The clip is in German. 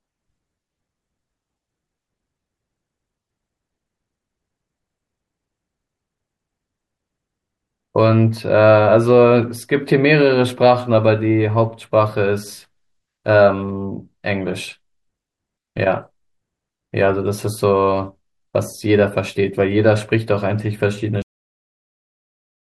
Und äh, also es gibt hier mehrere Sprachen, aber die Hauptsprache ist ähm, Englisch. Ja, ja, also das ist so, was jeder versteht, weil jeder spricht auch eigentlich verschiedene